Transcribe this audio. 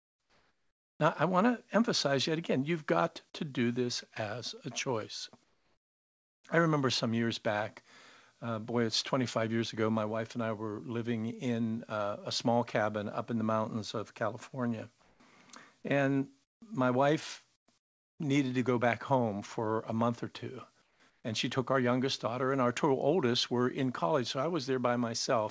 Now, I want to emphasize yet again you've got to do this as a choice. I remember some years back, uh, boy, it's 25 years ago, my wife and I were living in uh, a small cabin up in the mountains of California. And my wife needed to go back home for a month or two. And she took our youngest daughter, and our two oldest were in college. So I was there by myself.